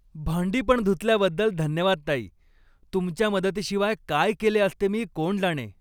भांडी पण धुतल्याबद्दल धन्यवाद, ताई. तुमच्या मदतीशिवाय काय केले असते मी कोण जाणे.